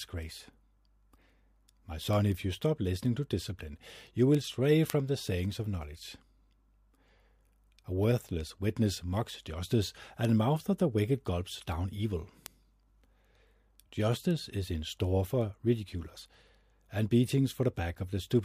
disgrace. My son, if you stop listening to discipline, you will stray from the sayings of knowledge. A worthless witness mocks justice, and the mouth of the wicked gulps down evil. Justice is in store for ridiculers, and beatings for the back of the stupid